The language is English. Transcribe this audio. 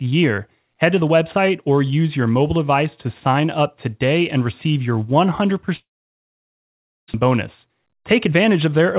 year. Head to the website or use your mobile device to sign up today and receive your 100% bonus. Take advantage of their